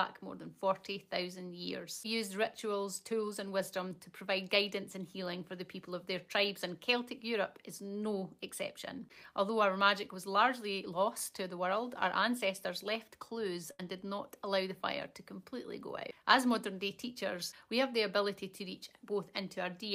back more than 40,000 years. They used rituals, tools, and wisdom to provide guidance and healing for the people of their tribes, and Celtic Europe is no exception. Although our magic was largely lost to the world, our ancestors left clues and did not allow the fire to completely go out. As modern day teachers, we have the ability to reach both into our